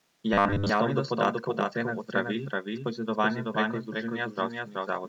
Javni dostop do podatkov o cenah zdravil s poizvedovanjem preko združenja zdravstvenih zavodov.